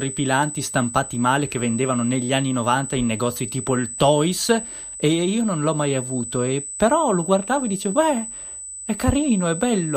orripilanti stampati male che vendevano negli anni 90 in negozi tipo il Toys e io non l'ho mai avuto, e però lo guardavo e dicevo, beh, è carino, è bello.